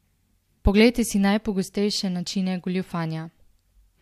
Poglejte si najpogostejše načine goljufanja!